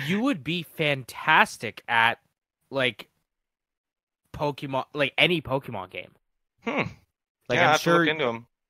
you would be fantastic at like Pokemon like any Pokemon game. Hmm. Like yeah, I'm sure into them